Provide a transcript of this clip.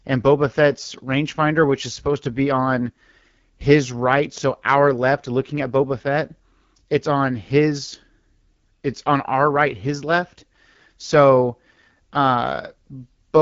and Boba Fett's rangefinder, which is supposed to be on his right, so our left, looking at Boba Fett, it's on his, it's on our right, his left. So, uh,